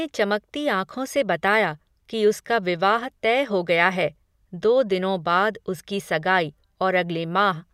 चमकती आँखों से बताया, कि उसका विवाह तय हो गया है, दो दिनों बाद उसकी सगाई, और अगले माह,